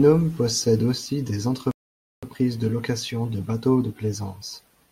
Mannum possède aussi des entreprises de location de bateaux de plaisance.